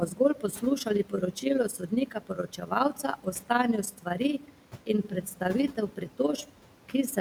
zgolj poslušali poročilo sodnika poročevalca o stanju stvari in predstavitev pritožb, ki se